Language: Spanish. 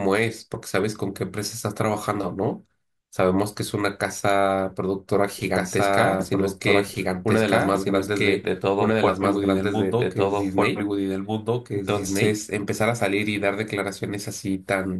es, porque sabes con qué empresa estás trabajando, ¿no? Sabemos que es una casa productora gigantesca, si no es que una de las más grandes de, de todo Hollywood y del mundo, que es Disney. Entonces, empezar a salir y dar declaraciones así tan,